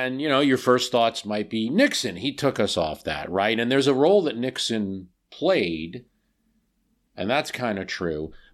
you know, your first thoughts might be Nixon. He took us off that, right? And there's a role that Nixon played. And that's kind of true.